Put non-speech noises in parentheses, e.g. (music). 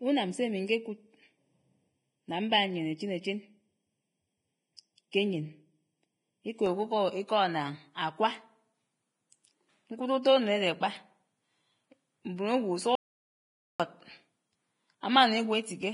Unam sè'mí ñkékud n'ambá ñyien échenéchen k'éyen ékòòd (hesitation) k'íkó ánnáñ ákwá, ñkudò utó unén adé ákpá, mbòn'ágwò usuk'ágwò íkód, ámánuñ ígwó ítíké,